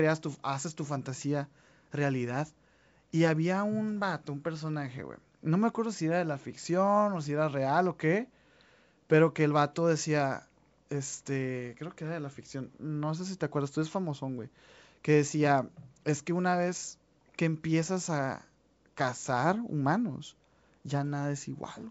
creas tu, haces tu fantasía realidad. Y había un vato, un personaje, güey. No me acuerdo si era de la ficción o si era real o qué. Pero que el vato decía, este, creo que era de la ficción. No sé si te acuerdas, tú eres famosón, güey. Que decía, es que una vez que empiezas a cazar humanos, ya nada es igual,